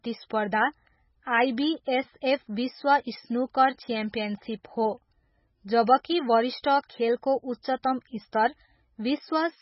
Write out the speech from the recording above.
प्रतिस्पर्धा आइबिएसएफ विश्व snooker championship हो, जबकि वरिष्ठ खेलको उच्चतम स्तर विश्व